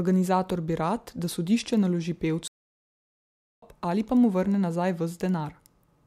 Organizator bi rad, da sodišče naloži pevcu, ali pa mu vrne nazaj ves denar.